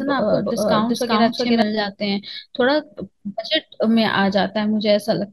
ना आपको डिस्काउंट्स वगैरह अच्छे मिल जाते हैं थोड़ा बजट में आ जाता है मुझे ऐसा लगता